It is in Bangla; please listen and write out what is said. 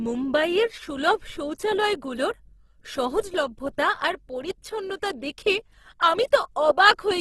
মুম্বাইয়ের সুলভ শৌচালয়গুলোর সহজলভ্যতা আর পরিচ্ছন্নতা দেখে আমি তো অবাক হয়ে